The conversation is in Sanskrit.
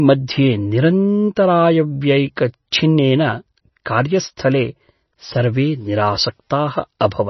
निरन्तरायव्ययिकछिन्नेन कार्यस्थले सर्वे निरासक्ताः अभवन्।